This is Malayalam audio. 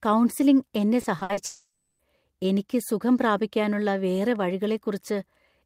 കൗൺസിലിംഗ് എന്നെ സഹായിച്ചില്ലെങ്കിൽ എനിക്ക് സുഖം പ്രാപിക്കാനുള്ള വേറെ വഴികളെക്കുറിച്ച്